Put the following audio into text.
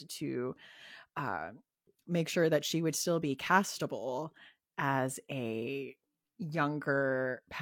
to uh, make sure that she would still be castable as a younger